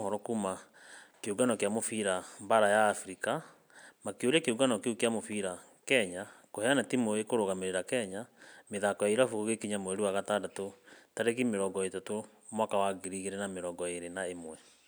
mohoro kuuna kĩũngano gĩa mũbira baara ya africa makĩoria kĩũngano gĩa mũbira kenya kũheana timũ ĩkũrũgamĩrira kenya. Mĩthako ya irabu gũgĩkinya mweri wa gatandatũ tarĩki mĩrongo ĩtatũ mwaka wa ngiri igĩrĩ na mĩrongo ĩrĩ na ĩmwe.